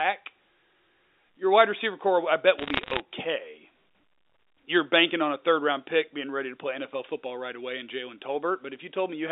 back, your wide receiver corps, I bet, will be okay you're banking on a third round pick being ready to play NFL football right away in Jalen Tolbert. But if you told me you